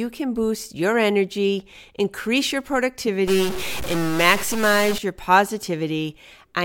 can boost your energy, increase your productivity, and maximize your positivity, I